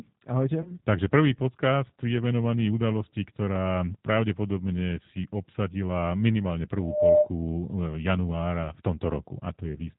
Ahojte. Takže prvý podcast je venovaný udalosti, ktorá pravdepodobne si obsadila minimálne prvú polku eh, januára v tomto roku a to je výstava